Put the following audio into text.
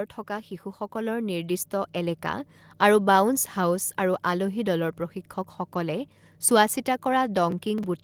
থকা শিশুসকলৰ নিৰ্দিষ্ট এলেকা, আৰু বাউন্স হাউচ আৰু আলহী দলৰ প্ৰশিক্ষকসকলে চোৱাচিতা কৰা ডঙ্কিং